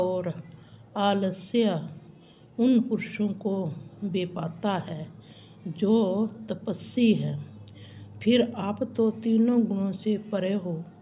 और आलस्य उन पुरुषों को बेपाता है जो तपस्वी हैं फिर आप तो तीनों गुणों से परे हो